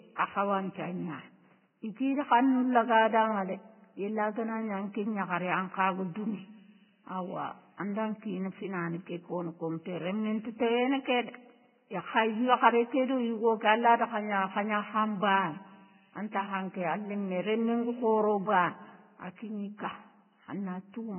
ahh khawanthia gnani, iti da khanou laga ganŋa dé, yéla ganagni anké gnakharé ankha ga dounŋé, awa anda nkina fina ké kono kompé rémé nti téwéné kédé, yo yakharé ké do yigo ké ala da khagna khagna khame mbané, antakha nké ala lémé, rémé nga khoro bané, a kigni ka ana touma